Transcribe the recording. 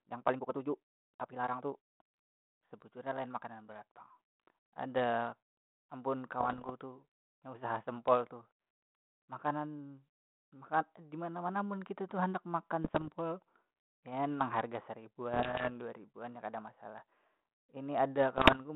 yang paling ku katuju tapi larang tu sebujurnya lain makanan berat pang ada ampun kawanku tuh inya usaha sempol tuh makanan makan di mana mana mun kita tu handak makan sempol biar nang harga seribuan dua ribuan ya kada masalah ini ada kawanku